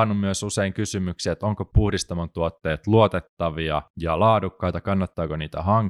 saanut myös usein kysymyksiä, että onko puhdistamon tuotteet luotettavia ja laadukkaita, kannattaako niitä